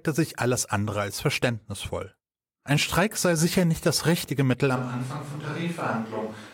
sich alles andere als verständnisvoll. Ein Streik sei sicher nicht das richtige Mittel am Anfang von Tarifverhandlungen,